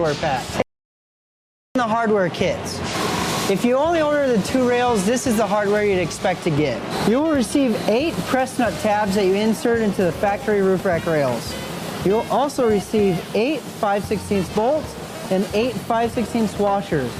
packs. the hardware kits. If you only order the two rails, this is the hardware you'd expect to get. You will receive eight press nut tabs that you insert into the factory roof rack rails. You'll also receive eight 5 16 bolts and eight 516 swashers.